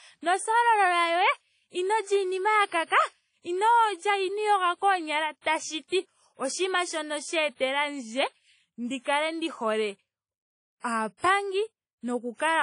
nwwa osololola yoye. ino lta iinima ya kaka. ino lya inoo iyoga koonyala. tashiti oshinima shoka sheetelandje ndi kale ndi hole aapangi. noku kala